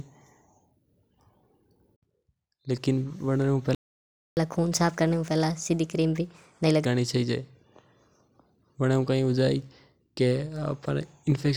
खून साफ करिया बिना भी सीधी एंटीसेप्टिक क्रीम नी